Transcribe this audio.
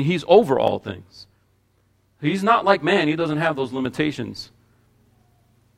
he's over all things. He's not like man, he doesn't have those limitations.